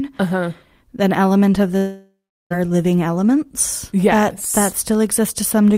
Uh-huh. An element of this are living elements yes. that that still exist to some